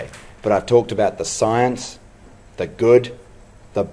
but I've talked about the science, the good, the